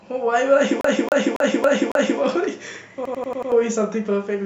oh why why why why away something perfectly